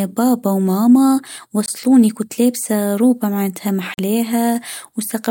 بابا وماما وصلوني كنت لابسه ربو معناتها ما أحلااها